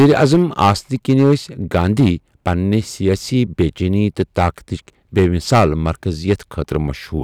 اعظم آسہٕ کینۍ ٲس گاندھی پننہٕ سیٲسی بے چینی تہٕ طاقتٕچ بے مثال مرکزیت خٲطرٕ مشہور۔